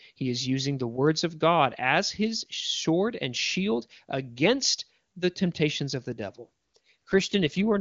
He is using the words of God as his sword and shield against the temptations of the devil. Christian, if you are